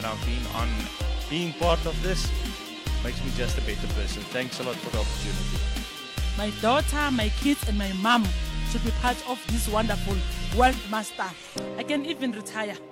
I've been on. Being part of this makes me just a better person. Thanks a lot for the opportunity. My daughter, my kids and my mum should be part of this wonderful Wealth Master. I can even retire